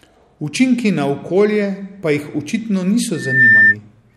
Učinki na okolje pa jih očitno niso zanimali.